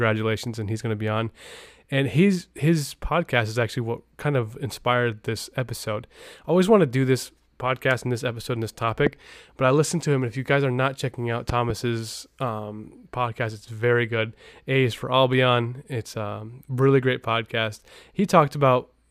congratulations, and he's going to be on. And his his podcast is actually what kind of inspired this episode. I always want to do this podcast and this episode and this topic, but I listened to him. And if you guys are not checking out Thomas's um, podcast, it's very good. A is for Albion. It's a um, really great podcast. He talked about